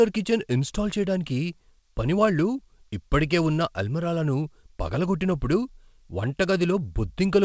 kitchen install చేయడానికి పనివాళ్ళు ఇప్పటికే ఉన్న అల్మారాలను పగులగొట్టినప్పుడు వంటగదిలో బొద్దింకలు